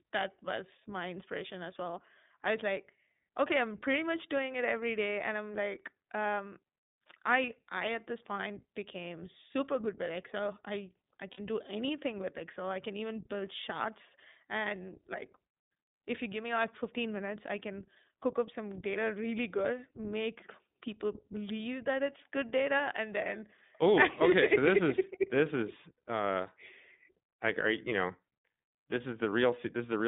that was my inspiration as well. I was like, okay i'm pretty much doing it every day and i'm like um i i at this point became super good with excel i i can do anything with excel i can even build charts and like if you give me like 15 minutes i can cook up some data really good make people believe that it's good data and then oh okay so this is this is uh like are you know this is the real this is the real